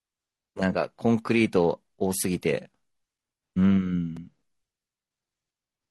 なんか、コンクリート多すぎて。うん。